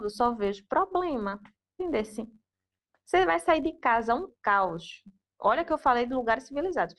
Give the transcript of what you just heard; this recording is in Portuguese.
só vejo problema. Entendeu? assim? Você vai sair de casa um caos. Olha que eu falei de lugares civilizados.